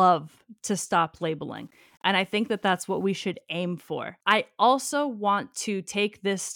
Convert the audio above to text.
love to stop labeling. And I think that that's what we should aim for. I also want to take this